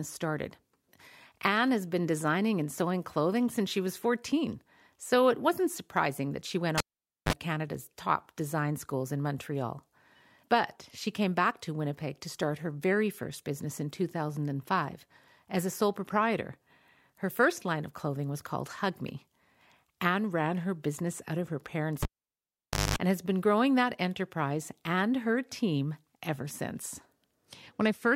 started. Anne has been designing and sewing clothing since she was 14, so it wasn't surprising that she went of Canada's top design schools in Montreal. But she came back to Winnipeg to start her very first business in 2005 as a sole proprietor. Her first line of clothing was called Hug Me. Anne ran her business out of her parents' and has been growing that enterprise and her team ever since. When I first